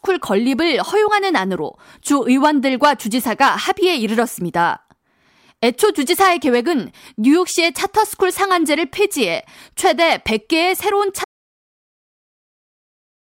건립을 허용하는 안으로 주 의원들과 주지사가 합의에 이르렀습니다. 애초 주지사의 계획은 뉴욕시의 차터스쿨 상한제를 폐지해 최대 100개의 새로운